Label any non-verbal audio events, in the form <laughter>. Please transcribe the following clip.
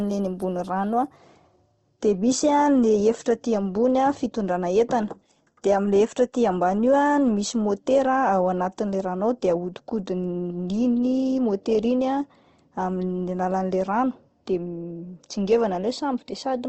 eny ambony rano ah, de misy ah ny efitra aty ambony fitondrana entana <noise> de amin'ilay efitra aty ambany io ah no misy motera ao anatin'ilay rano ao de ahodikodin'iny motera iny ah amin'ny alalan'le rano de m-mitsingevana ilay sambo de sady